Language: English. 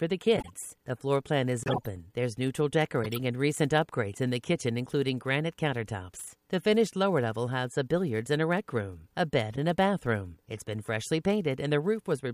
for the kids. The floor plan is open. There's neutral decorating and recent upgrades in the kitchen, including granite countertops. The finished lower level has a billiards and a rec room, a bed and a bathroom. It's been freshly painted and the roof was